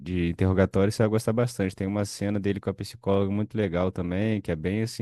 de interrogatório, você vai gostar bastante. Tem uma cena dele com a psicóloga muito legal também, que é bem assim,